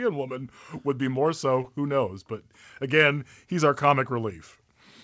woman would be more so, who knows? But again, he's our comic relief.